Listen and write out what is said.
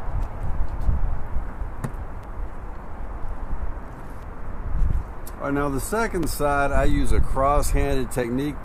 now the second side, I use a cross-handed technique